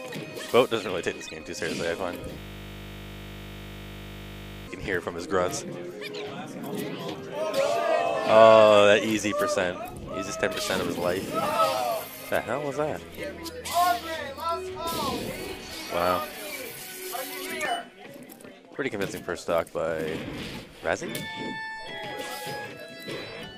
Boat doesn't really take this game too seriously, I find. can hear from his grunts. Oh, that easy percent. Easiest 10% of his life. What the hell was that? Wow. Pretty convincing first stock by Raziek. Mm,